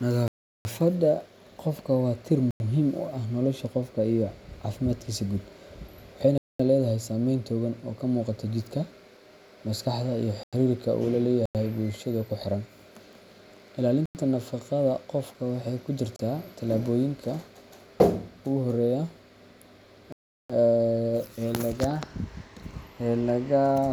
Nadaafadda qofka waa tiir muhiim u ah nolosha qofka iyo caafimaadkiisa guud, waxayna leedahay saameyn togan oo ka muuqata jidhka, maskaxda, iyo xiriirka uu la leeyahay bulshada ku xeeran. Ilaalinta nadaafadda qofka waxay ku jirtaa talaabooyinka ugu horeeya ee looga